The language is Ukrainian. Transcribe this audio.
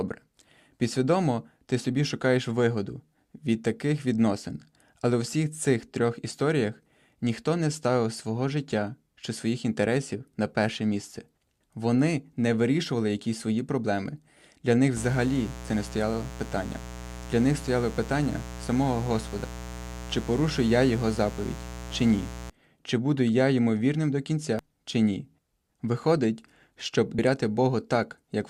добре. Підсвідомо, ти собі шукаєш вигоду від таких відносин, але в всіх цих трьох історіях ніхто не ставив свого життя чи своїх інтересів на перше місце. Вони не вирішували якісь свої проблеми. Для них взагалі це не стояло питанням. Для них стояло питання самого Господа, чи порушу я його заповідь, чи ні, чи буду я йому вірним до кінця, чи ні. Виходить, щоб довіряти Богу так, як